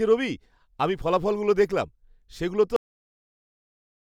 যে রবি, আমি ফলাফলগুলো দেখলাম, সেগুলো তো হচ্ছে।